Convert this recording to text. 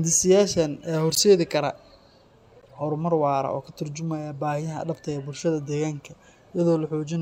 Hindisayaashan ayaa horseedi kara horumar waara oo ka tarjumaya baahiyaha dhabta ah ee bulshada deegaanka, iyadoo la xoojinayo